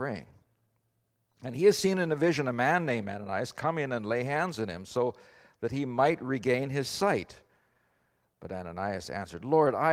praying. And he has seen in a vision a man named Ananias come in and lay hands on him so that he might regain his sight. But Ananias answered, Lord, I